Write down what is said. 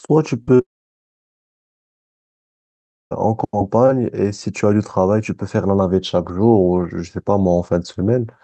soit tu peux en campagne et si tu as du travail, tu peux faire la navette chaque jour ou je je sais pas moi en fin de semaine.